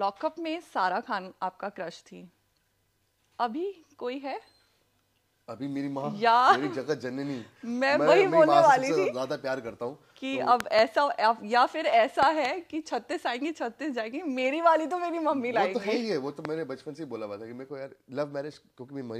lockup में सारा खान आपका क्रश थी अभी कोई है अभी मेरी माँ मेरी जगह जननी मैं, मैं वही बोलने वाली थी ज्यादा प्यार करता हूँ कि तो, अब ऐसा या फिर ऐसा है कि छत्तीस आएंगे छत्तीस जाएंगे मेरी वाली तो मेरी मम्मी लाएगी वो तो है ही है वो तो मैंने बचपन से ही बोला हुआ था कि मेरे को यार लव मैरिज क्योंकि मेरी